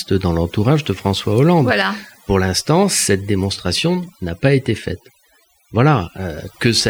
dans l'entourage de François Hollande. Pour l'instant, cette démonstration n'a pas été faite. Voilà, euh, que ça